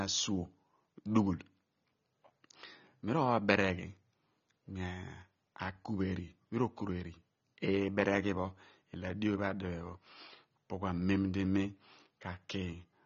esuogh dughul mi r'ober eghi ku mi akureri m' rokureri ibereghi ilo adio pho adiphe pho opo ku amem di mi ka ki